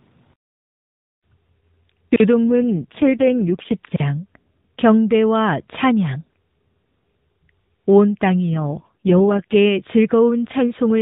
교동문 760장 경배와 찬양 온 땅이여 여호와께 즐거운 찬송을